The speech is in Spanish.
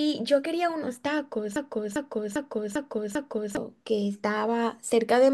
Y yo quería unos tacos carrito que estaba cerca de